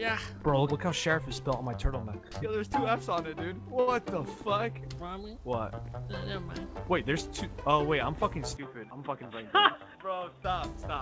Yeah. Bro, look how sheriff is spelled on my turtleneck. Yo, there's two F's on it, dude. What the fuck? Mommy? What? Uh, never mind. Wait, there's two. Oh, wait, I'm fucking stupid. I'm fucking brain dead. bro, stop, stop,